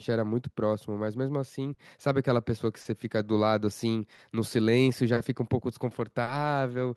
era muito próximo, mas mesmo assim, sabe aquela pessoa que você fica do lado, assim, no silêncio, já fica um pouco desconfortável,